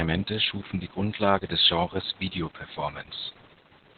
Experimente schufen die Grundlage des Genres „Video-Performance“.